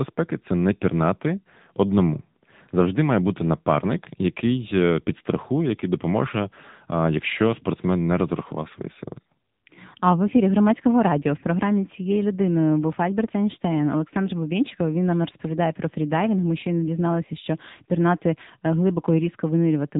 безпеки це не пірнати одному. Завжди має бути напарник, який е, підстрахує, який допоможе, якщо спортсмен не розрахував свої сили. А в ефірі громадського радіо в програмі цією людиною був Альберт Ейнштейн. Олександр Бубінчиков. Він нам розповідає про фрідайвінг. Ми щойно дізналися, що пірнати е, глибоко і різко винирювати